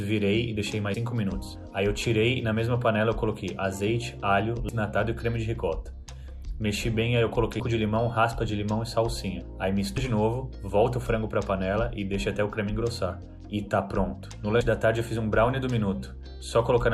virei e deixei mais 5 minutos. Aí eu tirei e na mesma panela eu coloquei azeite, alho, desnatado e creme de ricota. Mexi bem, aí eu coloquei de limão, raspa de limão e salsinha. Aí mistura de novo, volta o frango para a panela e deixa até o creme engrossar. E tá pronto. No lanche da tarde eu fiz um brownie do minuto. Só colocar na